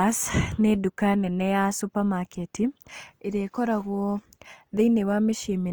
plus nĩ nduka nene ya supermarket, ĩrĩa ĩkoragwo thĩiniĩ wa mĩciĩ